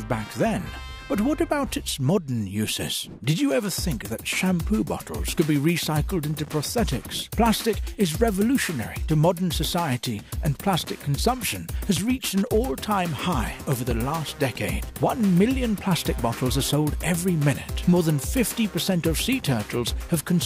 back then, but what about its modern uses? Did you ever think that shampoo bottles could be recycled into prosthetics? Plastic is revolutionary to modern society and plastic consumption has reached an all-time high over the last decade. One million plastic bottles are sold every minute. More than 50% of sea turtles have